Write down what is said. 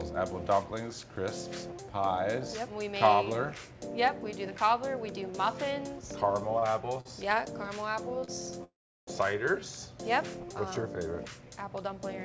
Apple dumplings, crisps, pies, yep, we made, cobbler. Yep, we do the cobbler, we do muffins. Caramel apples. Yeah, caramel apples. Ciders. Yep. What's um, your favorite? Apple dumpling or an